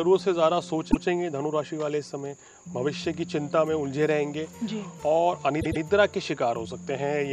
ज़रूरत से ज़्यादा सोचेंगे धनु राशि वाले इस समय भविष्य की चिंता में उलझे रहेंगे और अनिद्रा के शिकार हो सकते हैं